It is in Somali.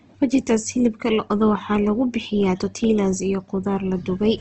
Fajitas hilibka lo'da waxaa lagu bixiyaa tortillas iyo khudaar la dubay.